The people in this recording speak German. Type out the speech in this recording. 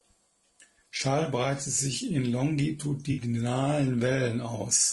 Schall breitet sich in longitudinalen Wellen aus.